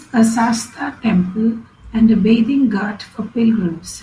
a Sastha Temple and a Bathing Ghat for pilgrims.